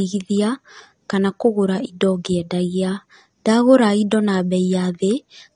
kũigithia, kana kũgũra indo ngĩendagia. Ndagũra indo na mbei ya thĩĩ